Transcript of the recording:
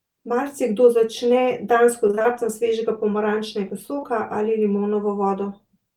Marsikdo začne dan s kozarcem svežega pomarančnega soka ali limonovo vodo.